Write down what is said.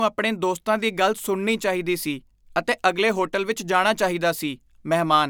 ਆਪਣੇ ਦੋਸਤਾਂ ਦੀ ਗੱਲ ਸੁਣਨੀ ਚਾਹੀਦੀ ਸੀ ਅਤੇ ਅਗਲੇ ਹੋਟਲ ਵਿੱਚ ਜਾਣਾ ਚਾਹੀਦਾ ਸੀ ਮਹਿਮਾਨ